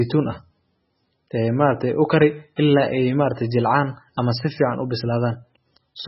seitun ah ilala ee jilcan ama sifican ubisladhan